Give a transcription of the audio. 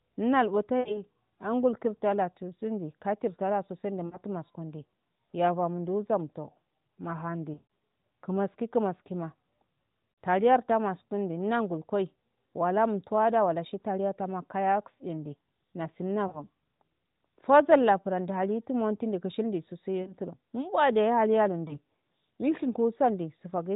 nalbutayaye anga kirtaye yelatusundi leatrata latirn sundi katirta latin sundi mattu markundi ya bano mzonto mahandi kimaski taimi skima taliyard mackundi nayulkoye walantuwada wakashita makayasindi nusum aho fazal nakuranda hahintun kishi tonchi susuwenti umbachiye haliya numhdi nukushu samdi sphaggetti